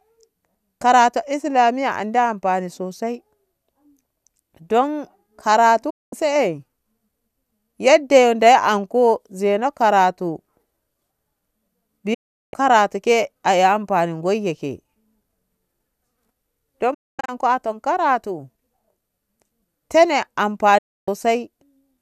karatu Islamiya andi anfani sosai don karatu se'e yadda dei anko zeno karatu biya karatu ke e anfani ngoye ke ai mu mon ko atom karatu tene anfani sosai